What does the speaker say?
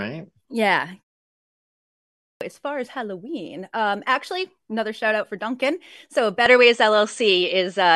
right? Yeah, as far as Halloween, um, actually, another shout out for Duncan. So, Better Ways LLC is uh,